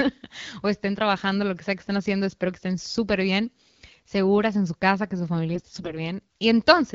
o estén trabajando, lo que sea que estén haciendo. Espero que estén súper bien, seguras en su casa, que su familia esté súper bien. Y entonces,